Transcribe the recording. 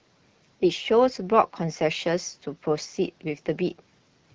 it shows broad consensus to proceed with the bid